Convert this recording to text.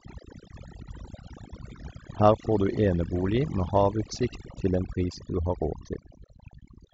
Her får du enebolig med havutsikt til en pris du har råd til.